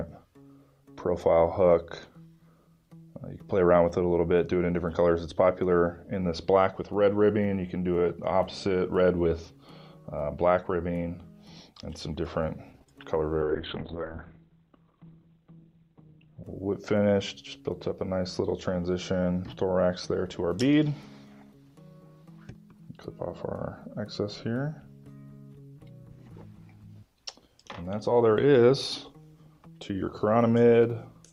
profile hook. Uh, you can play around with it a little bit, do it in different colors. It's popular in this black with red ribbing. You can do it opposite, red with uh, black ribbing, and some different color variations there. Whip finished, just built up a nice little transition thorax there to our bead. Clip off our excess here. And that's all there is to your chironomid